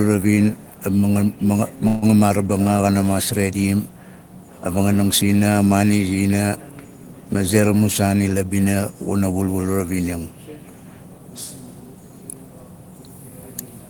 ravin a manga maaraba anga xana maas redim a maani zina a vanganang sina ma ze ra zaan la bina xuna wulwul ravining